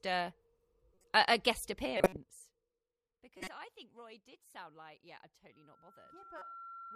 a, a, a guest appearance? Because I think Roy did sound like, yeah, I'm totally not bothered. Yeah, but